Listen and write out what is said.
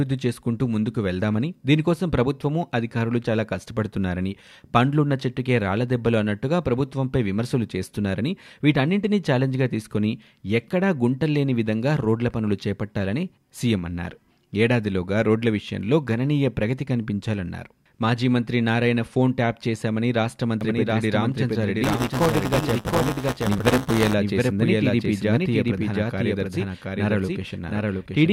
చేసుకుంటూ ముందుకు వెళ్దామని దీనికోసం ప్రభుత్వము అధికారులు చాలా కష్టపడుతున్నారని పండ్లున్న చెట్టుకే రాళ్ల దెబ్బలు అన్నట్టుగా ప్రభుత్వంపై విమర్శలు చేస్తున్నారని వీటన్నింటినీ ఛాలెంజ్గా తీసుకుని ఎక్కడా గుంటల్లేని విధంగా రోడ్ల పనులు చేపట్టాలని సీఎం అన్నారు ఏడాదిలోగా రోడ్ల విషయంలో గణనీయ ప్రగతి కనిపించాలన్నారు మాజీ మంత్రి నారాయణ ఫోన్ ట్యాప్ చేశామని రాష్ట్ర మంత్రి పెద్దిరెడ్డి రామచంద్రారెడ్డి రికార్డెడ్గా చెప్పడం నివ్వెరపోయేలా చేసిందని టీడీపీ జాతీయ ప్రధాన కార్యదర్శి నారా లోకేష్ అన్నారు